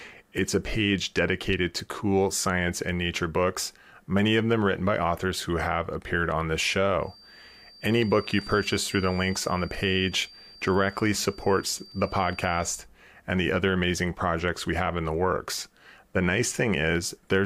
It's a page dedicated to cool science and nature books, many of them written by authors who have appeared on this show. Any book you purchase through the links on the page directly supports the podcast and the other amazing projects we have in the works. The nice thing is, there's